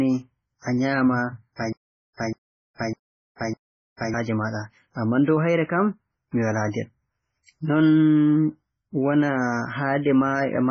a nyaama, a haaje maaɗa. Ammaa dow hayre kam mi walaa nder. Non wona haade maay-